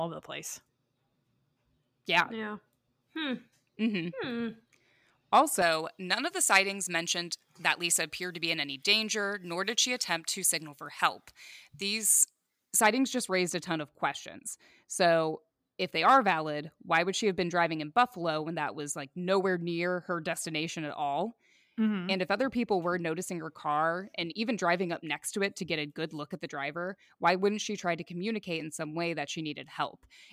over the place. Yeah. Yeah. Hmm. Mm-hmm. Hmm. Also, none of the sightings mentioned that Lisa appeared to be in any danger, nor did she attempt to signal for help. These sightings just raised a ton of questions. So, if they are valid, why would she have been driving in Buffalo when that was like nowhere near her destination at all? Mm-hmm. And if other people were noticing her car and even driving up next to it to get a good look at the driver, why wouldn't she try to communicate in some way that she needed help?